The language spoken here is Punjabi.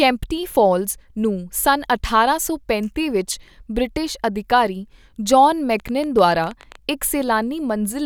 ਕੈਂਪਟੀ ਫਾਲਜ਼ ਨੂੰ ਸੰਨ ਅਠਾਰਾਂ ਸੌ ਪੈਂਤੀ ਵਿੱਚ ਬ੍ਰਿਟਿਸ਼ ਅਧਿਕਾਰੀ ਜੌਹਨ ਮੇਕੀਨਨ ਦੁਆਰਾ ਇੱਕ ਸੈਲਾਨੀ ਮੰਜ਼ਿਲ